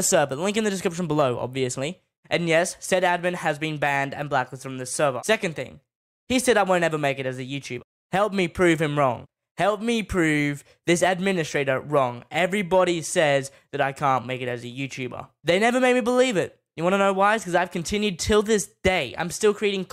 server, link in the description below, obviously. And yes, said admin has been banned and blacklisted from the server. Second thing, he said I won't ever make it as a YouTuber. Help me prove him wrong. Help me prove this administrator wrong. Everybody says that I can't make it as a YouTuber. They never made me believe it. You want to know why? Because I've continued till this day. I'm still creating